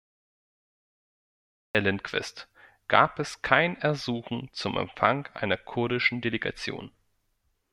Herr Lindqvist, gab es kein Ersuchen zum Empfang einer kurdischen Delegation.